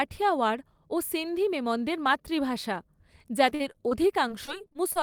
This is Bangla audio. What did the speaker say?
কাঠিয়াওয়াড় ও সিন্ধি মেমনদের মাতৃভাষা, যাদের অধিকাংশই